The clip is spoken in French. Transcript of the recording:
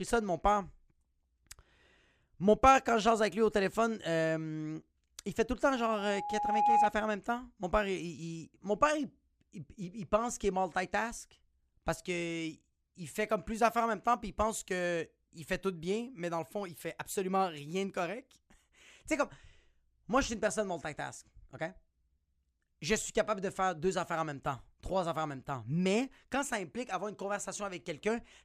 ça de mon père. Mon père, quand je jase avec lui au téléphone, euh, il fait tout le temps genre 95 euh, affaires en même temps. Mon père, il, mon père, il, pense qu'il est multitask parce que il fait comme plusieurs affaires en même temps, puis il pense que il fait tout bien, mais dans le fond, il fait absolument rien de correct. tu sais, comme, moi, je suis une personne multitask, OK? Je suis capable de faire deux affaires en même temps, trois affaires en même temps. Mais quand ça implique avoir une conversation avec quelqu'un,